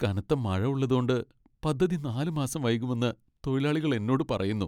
കനത്ത മഴ ഉള്ളതോണ്ട് പദ്ധതി നാല് മാസം വൈകുമെന്ന് തൊഴിലാളികൾ എന്നോട് പറയുന്നു.